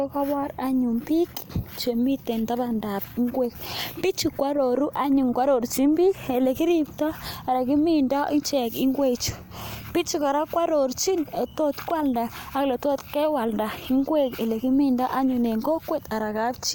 kokoboor anyun book chemist tabandaab ingwek .Bichu ko aroruu anyu. koarorchin biik ele kiribtoo, ele kimindoo ingwechu. Bichu kora koarorchin ele tot koaldaa, ak eletot kewaldaa anyone olekimindoo ingwek en kokwet ana kapchii.